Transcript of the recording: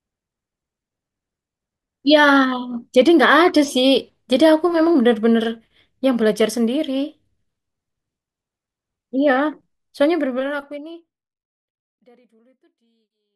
ya jadi nggak ada sih jadi aku memang benar-benar yang belajar sendiri iya soalnya benar-benar aku ini dari dulu itu di